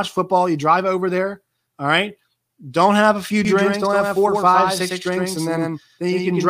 football. You drive over there. All right. Don't have a few drinks. Don't have four, five, six drinks, and then then you can